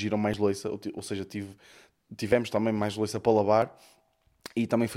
mais louça, ou, ou seja, tive, tivemos também mais louça para lavar. E também fui